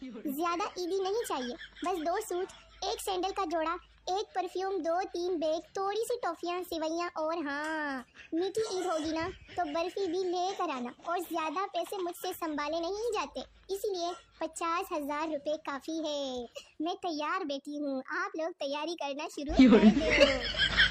दें ज़्यादा ईदी नहीं चाहिए बस दो सूट एक सैंडल का जोड़ा एक परफ्यूम दो तीन बैग थोड़ी सी टॉफ़ियाँ सिवैयाँ और हाँ मीठी ईद होगी ना तो बर्फ़ी भी ले कर आना और ज़्यादा पैसे मुझसे संभाले नहीं जाते इसीलिए पचास हज़ार रुपये काफ़ी है मैं तैयार बैठी हूँ आप लोग तैयारी करना शुरू कर